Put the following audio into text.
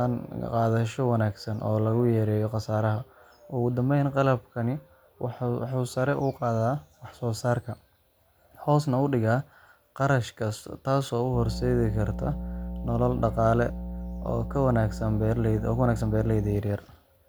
go’aan-qaadasho wanaagsan oo lagu yareeyo khasaaraha. Ugu dambeyn, qalabkani wuxuu sare u qaadaa wax-soo-saarka, hoosna u dhigaa kharashaadka, taasoo u horseedi karta nolol dhaqaale oo ka wanaagsan beeraleyda yaryar.